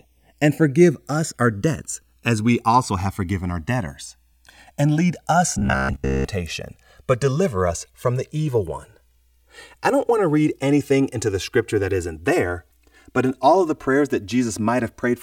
and forgive us our debts, as we also have forgiven our debtors and lead us not into temptation, but deliver us from the evil one. I don't want to read anything into the scripture that isn't there, but in all of the prayers that Jesus might have prayed